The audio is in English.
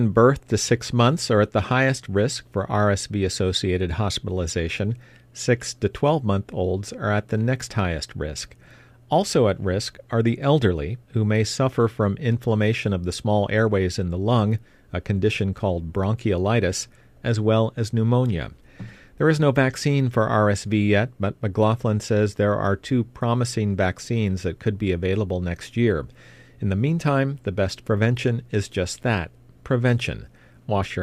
birth to six months are at the highest risk for RSV associated hospitalization. Six to 12 month olds are at the next highest risk. Also at risk are the elderly, who may suffer from inflammation of the small airways in the lung, a condition called bronchiolitis, as well as pneumonia. There is no vaccine for RSV yet, but McLaughlin says there are two promising vaccines that could be available next year. In the meantime, the best prevention is just that prevention. Wash your